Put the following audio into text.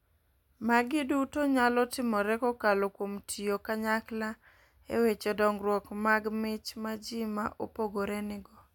Magi duto nyalo timore kokalo kuom tiyo kanyakla e weche dong'ruok mag mich ma ji ma opogore ni go.